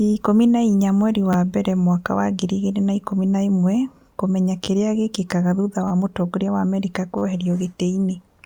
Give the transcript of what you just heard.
ikũmi na inya mweri wa mbere mwaka wa ngiri igĩrĩ na ikũmi na ĩmweKũmenya kĩrĩa gĩkĩkaga thutha wa mũtongoria wa Amerika kũeherio gĩtĩ-inĩ